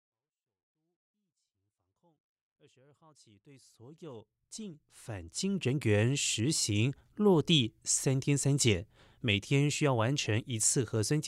好首都疫情防控，二十二号起对所有进返京人员实行落地三天三检，每天需要完成一次核酸